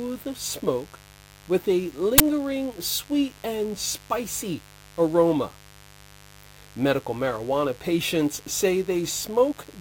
smoke with a lingering sweet and spicy aroma. Medical marijuana patients say they smoke